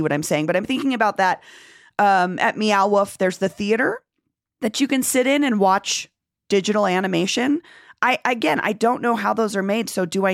what I'm saying. But I'm thinking about that um, at Meow Wolf, there's the theater that you can sit in and watch digital animation. I again, I don't know how those are made, so do I